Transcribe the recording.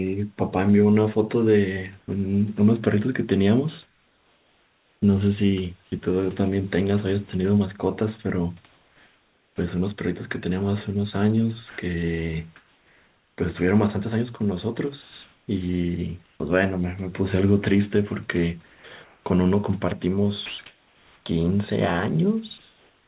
papá envió una foto de un- unos perritos que teníamos. No sé si, si tú también tengas o hayas tenido mascotas, pero pues unos perritos que teníamos hace unos años que pues estuvieron bastantes años con nosotros. Y pues bueno, me, me puse algo triste porque con uno compartimos 15 años.